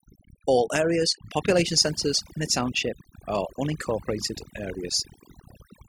All areas and population centers in the township are unincorporated areas.